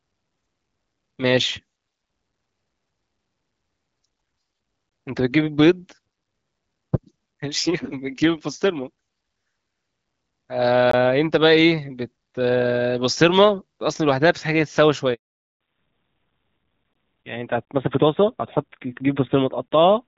ماشي انت بتجيب البيض ماشي بتجيب البسطرمه آه انت بقى ايه بت آه، البسطرمه اصلا لوحدها بتحتاج تتسوى شويه يعني انت هت- مثلا في طاسه هتحط تجيب بسطرمه تقطعها